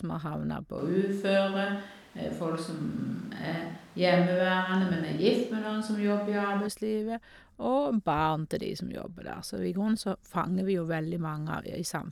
som har havna på uføre, folk som er hjemmeværende, men er gift med noen som jobber i arbeidslivet, og barn til de som jobber der, så i grunn så fanger vi jo veldig mange av je i